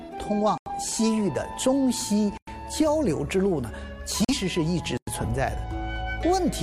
通往西域的中西交流之路呢，其实是一直存在的。问题